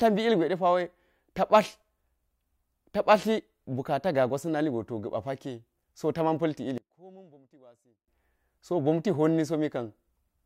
tabi ilgwewai ɗepa̱ ta̱ patli bukata gagwa̱s na naligo to ga̱pa̱ pakiyi, ta̱ ma̱naa̱ pa̱lti ili komin bomti gwasi, so bomti hotni so ika̱n,